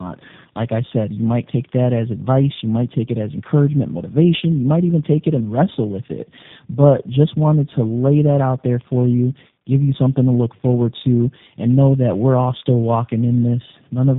want. Like I said, you might take that as advice, you might take it as encouragement, motivation, you might even take it and wrestle with it. But just wanted to lay that out there for you give you something to look forward to, and know that we're all still walking in this. None of